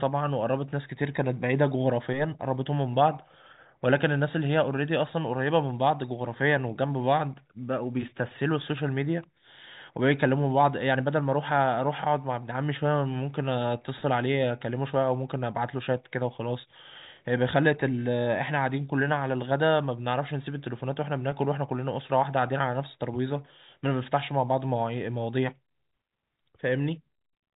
طبعا وقربت ناس كتير كانت بعيدة جغرافيا قربتهم من بعض ولكن الناس اللي هي اوريدي أصلا قريبة من بعض جغرافيا وجنب بعض بقوا بيستسهلوا السوشيال ميديا وبقوا يكلموا بعض يعني بدل ما أروح أروح أقعد مع ابن عمي شوية ممكن أتصل عليه أكلمه شوية أو ممكن أبعت له شات كده وخلاص هيبقى خلت ال... إحنا قاعدين كلنا على الغدا ما بنعرفش نسيب التليفونات وإحنا بناكل وإحنا كلنا أسرة واحدة قاعدين على نفس الترابيزة ما بنفتحش مع بعض مواعي- مواضيع فاهمني؟